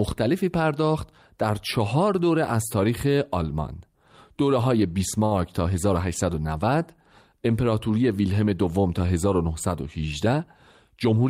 مختلفی پرداخت در چهار دوره از تاریخ آلمان دوره های بیسمارک تا 1890 امپراتوری ویلهم دوم تا 1918 جمهوری